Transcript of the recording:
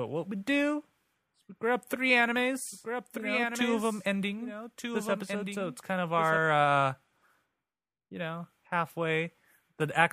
but what we do is we grab three animes. You know, two of them ending this episode, so it's kind of our, uh, you know, halfway. That actually,